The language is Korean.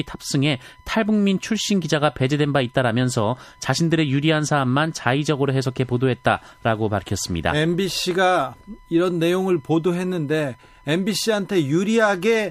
탑승에 탈북민 출신 기자가 배제된 바 있다라면서 자신들의 유리한 사안만 자의적으로 해석해 보도했다라고 밝혔습니다. MBC가 이런 내용을 보도했는데 MBC한테 유리하게